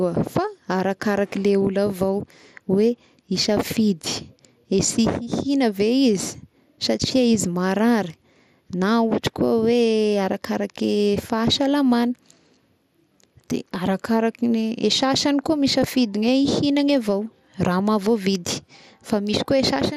aloha fa arakaraky ilay olo avao hoe isafidy i sy hihigna ve izy satria izy marary na ohatry koa hoe arakaraky fahasalamagny, de arakaraky ny eh sasagny koa misafidy ny hihignana avao raha mahavoavidy fa misy koa i sasagny